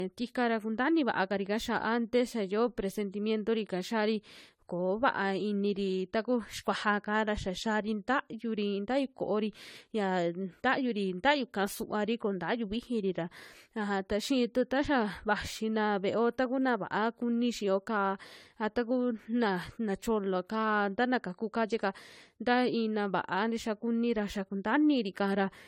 tikara kunta ini vaakarika xa antes xayoo presentimientori'ka xiari koo vaa iniri, taku xikuaja'ka ra xia xaari ntayuri i'i ntayu koori, ya ntayuri tayu'ka suvari koo ntayu vixiri ra, aja ta xii tu taxaa vaxina ve'eo, takuna vaá kuni xiyo'ka, a taku na naa cholo'ka tana kaku calle'ka taa ina va'á tixa kuni ra xia kuntainiri'ka ra